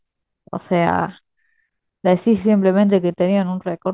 O sea, decís simplemente que tenían un recorte